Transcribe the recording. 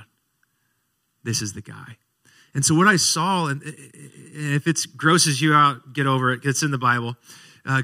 This is the guy. And so, what I saw, and if it grosses you out, get over it, it's in the Bible.